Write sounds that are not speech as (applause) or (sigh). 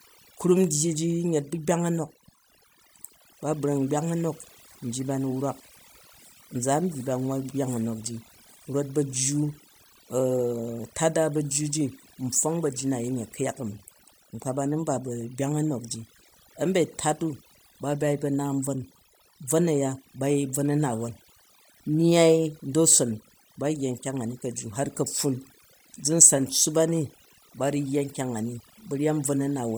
Kram ndyi ji yin hyet bu̱ gbyang a̱mok nyi ba nu wrak, nzan an byi ba nwaat datang a̱mok ji rot ba̱jju (hesitation) tada ba̱jju npfong bajju ji na yin yet ku̱yak a̱mi, nkpa ba nu nba bu̱ gbyang a̱nok ji, amba̱tat u ba bai bu̱ a̱na nbvon, bvon a̱ya ba yei bvon a̱nawon nyai ndoson ba yya nkyang ka̱jju har ka̱pffun zun san tsuup ani baru a̱ni ba ru yya nkyong ani ba̱ryat nbvon a̱nawon